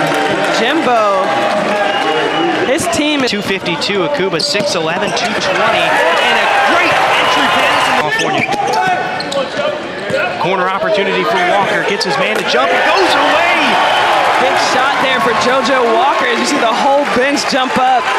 Jimbo, his team. 252, Akuba 6'11", 220. opportunity for Walker. Gets his man to jump. It goes away. Big shot there for JoJo Walker. As you see the whole bench jump up.